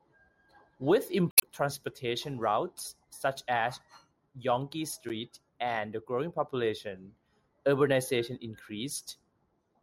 With improved transportation routes, such as Yonge Street and the growing population, urbanization increased.